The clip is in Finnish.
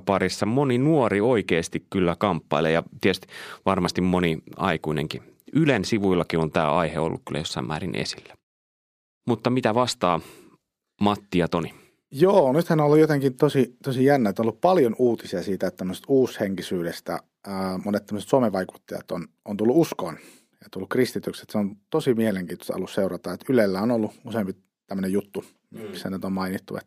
parissa moni nuori oikeasti kyllä kamppailee ja tietysti varmasti moni aikuinenkin. Ylen sivuillakin on tämä aihe ollut kyllä jossain määrin esillä. Mutta mitä vastaa Matti ja Toni? Joo, nythän on ollut jotenkin tosi, tosi jännä, että on ollut paljon uutisia siitä, että tämmöistä uushenkisyydestä ää, monet tämmöiset somevaikuttajat on, on tullut uskoon ja tullut kristityksi. Se on tosi mielenkiintoista ollut seurata, että Ylellä on ollut useampi tämmöinen juttu, mm. missä mm. nyt on mainittu,